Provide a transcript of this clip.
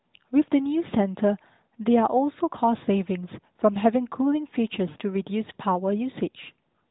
with the new centre there are also cost savings from having cooling features to reduce power usage